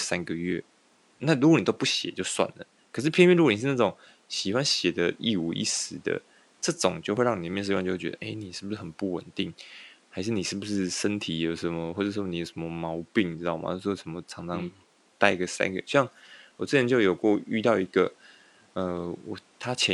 三个月，那如果你都不写就算了。可是偏偏如果你是那种喜欢写的一五一十的。这种就会让你面试官就会觉得，哎，你是不是很不稳定？还是你是不是身体有什么，或者说你有什么毛病，你知道吗？说什么常常待个三个，像我之前就有过遇到一个，呃，我他前